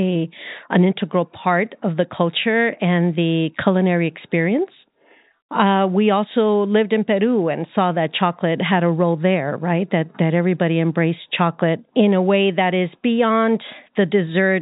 a, an integral part of the culture and the culinary experience. Uh, we also lived in Peru and saw that chocolate had a role there, right? That that everybody embraced chocolate in a way that is beyond the dessert,